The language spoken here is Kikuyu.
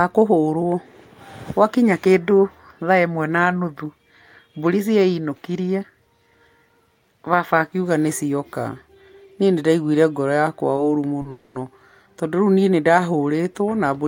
wa kũhũrwo gwakinya kĩndũ thaa ĩmwe na nũthũ mbũri cieinũkirie baba akiuga nĩcioka, niĩ nĩ ndaigwire ngoro yakwa ũrũ mũno, tondũ rĩũ niĩ nĩndahũrĩtwo na mbũri